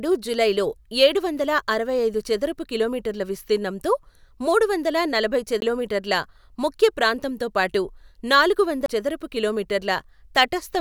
ఏడు జూలైలో ఏడువందల అరవై ఐదు చదరపు కిలోమీటర్ల విస్తీర్ణంతో, మూడు వందల నలభై చదరపు కిలోమీటర్ల ముఖ్య ప్రాంతంతో పాటు, నాలుగు వందల చదరపు కిలోమీటర్ల